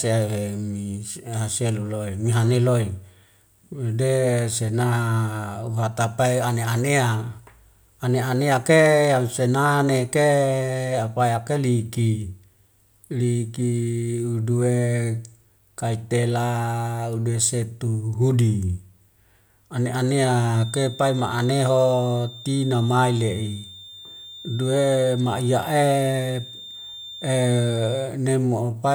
a emi sea asea lulawaihmiha neloi mede sena uhatapai ane anea anea anea ke yaung senane ke abe akeliki liki udu we kaitela udu we setu hudi ane anea ke pae ma'ane neho tina maile'i duwe ma'aya'e e nemo'o pai